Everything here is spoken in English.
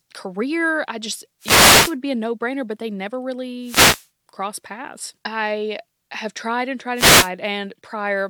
career. I just, you would think it would be a no brainer, but they never really cross paths. I have tried and tried and tried, and Pryor,